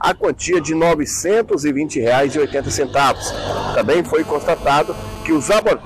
a quantia de R$ 920,80. Também foi constatado que os abordados